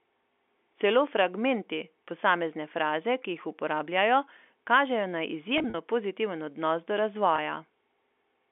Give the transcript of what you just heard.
Celo fragmenti, posamezne fraze, ki jih uporabljajo, kažejo na izjemno pozitiven odnos do razvoja.